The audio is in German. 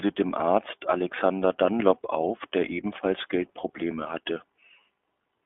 sie dem Arzt Alexander Dunlop auf, der ebenfalls Geldprobleme hatte.